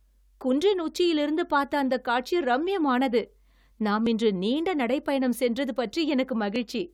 குன்றின் உச்சியிலிருந்து பார்த்த அந்தக் காட்சி ரம்மியமானது! நாம் இன்று நீண்ட நடைப்பயணம் சென்றது பற்றி எனக்கு மகிழ்ச்சி.